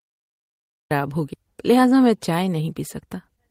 خراب ہو لہذا میں چائے نہیں پی سکتا